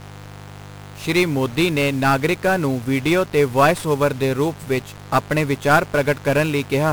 ਸ਼੍ਰੀ ਮੋਦੀ ਨੇ ਨਾਗਰਿਕਾਂ ਨੂੰ ਵੀਡੀਓ ਤੇ ਵੌਇਸ ਓਵਰ ਦੇ ਰੂਪ ਵਿੱਚ ਆਪਣੇ ਵਿਚਾਰ ਪ੍ਰਗਟ ਕਰਨ ਲਈ ਕਿਹਾ